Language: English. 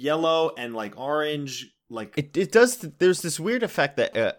yellow and like orange like it, it does there's this weird effect that uh,